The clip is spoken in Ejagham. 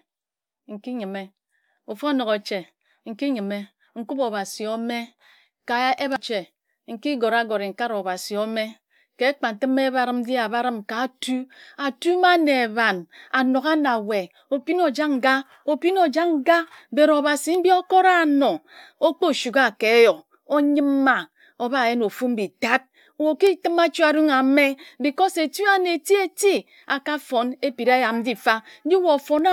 nkiyime ofu onok nkiyime nkub obasi one ka ebache nkigora agore nkare obasi ome ke akpa tin ebarim nji abarim ka atu atu mma ne eban anok a na wae okpina ojak nga okpina ojak nga bere obasi mbi okora ammor okpor suka ke eyo oyima obayin ofu mbitad okitim achi arung ame because etu amne eti eti akafon epiri eyam nji mfa nji wae ofon